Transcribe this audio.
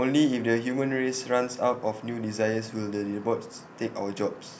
only if the human race runs out of new desires will the robots take our jobs